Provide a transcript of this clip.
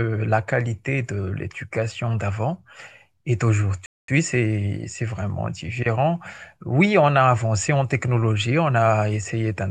la qualité de l'éducation d'avant et d'aujourd'hui, c'est, c'est vraiment différent. Oui, on a avancé en technologie, on a essayé